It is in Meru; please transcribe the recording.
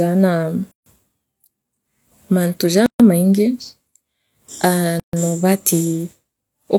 noa mantu jamaingi aah noobatii